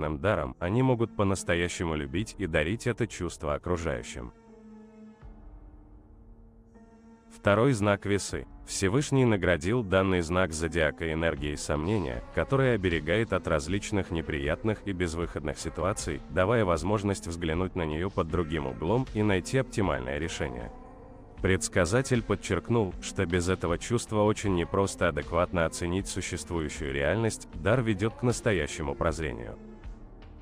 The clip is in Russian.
даром, они могут по-настоящему любить и дарить это чувство окружающим. Второй знак весы. Всевышний наградил данный знак зодиака энергией сомнения, которая оберегает от различных неприятных и безвыходных ситуаций, давая возможность взглянуть на нее под другим углом и найти оптимальное решение. Предсказатель подчеркнул, что без этого чувства очень непросто адекватно оценить существующую реальность, дар ведет к настоящему прозрению.